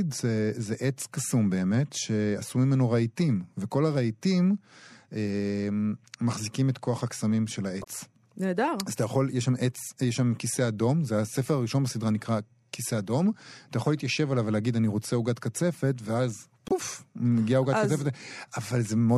זה, זה עץ קסום באמת, שעשו ממנו רהיטים, וכל הרהיטים אה, מחזיקים את כוח הקסמים של העץ. נהדר. אז אתה יכול, יש שם עץ, יש שם כיסא אדום, זה הספר הראשון בסדרה נקרא כיסא אדום, אתה יכול להתיישב עליו ולהגיד אני רוצה עוגת קצפת, ואז פוף, מגיעה עוגת אז... כתף. אבל זה מאוד